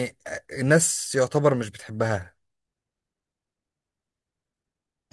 الناس يعتبر مش بتحبها